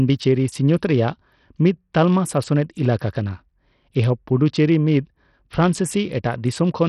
ᱯᱚᱱᱰᱤᱪᱮᱨᱤ ᱥᱤᱧᱚᱛ ᱨᱮᱭᱟᱜ ᱢᱤᱫ ᱛᱟᱞᱢᱟ ᱥᱟᱥᱚᱱᱮᱫ ᱮᱞᱟᱠᱟ ᱠᱟᱱᱟ ᱾ ᱮᱦᱚᱵ ᱯᱩᱰᱩᱨᱮᱨᱤ ᱢᱤᱫ ᱯᱷᱨᱟᱸᱥᱤᱥᱤ ᱮᱴᱟᱜ ᱫᱤᱥᱚᱢ ᱠᱷᱚᱱ